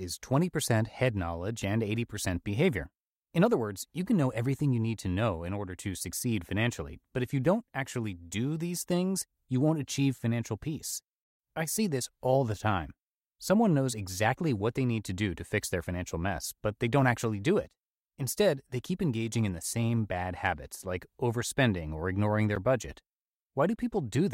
is 20% head knowledge and 80% behavior. In other words, you can know everything you need to know in order to succeed financially, but if you don't actually do these things, you won't achieve financial peace. I see this all the time. Someone knows exactly what they need to do to fix their financial mess, but they don't actually do it. Instead, they keep engaging in the same bad habits like overspending or ignoring their budget. Why do people do